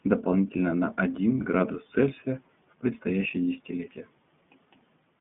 дополнительно на один градус Цельсия в предстоящие десятилетия.